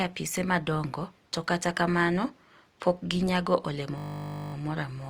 apise madongo to kata kamano pok ginyago olemo moro